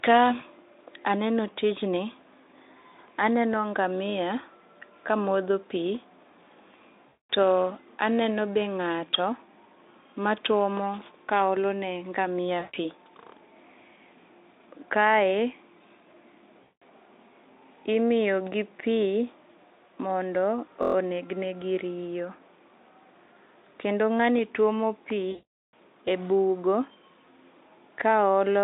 Ka aneno tijni, aneno ngamia ka modho pi. To aneno be ng'ato matwomo kaolo ne ngamia pi. Kae, imiyo gi pi mondo oneg negi riyo. Kendo ng'ani twomo pi e bugo kaolo